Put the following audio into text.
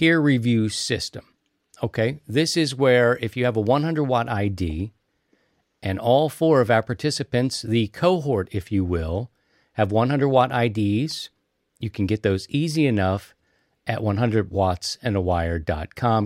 peer review system. Okay, this is where if you have a 100 watt ID and all four of our participants, the cohort, if you will, have 100 watt IDs, you can get those easy enough at 100wattsandawire.com.